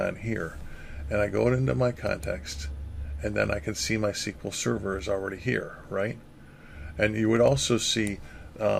here, and I go into my context, and then I can see my SQL Server is already here, right? And you would also see um,